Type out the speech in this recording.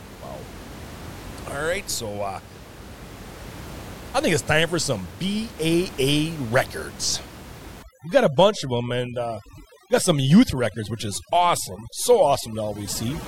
Wow. All right. So uh, I think it's time for some BAA records. We've got a bunch of them, and uh, we got some youth records, which is awesome. So awesome to always see.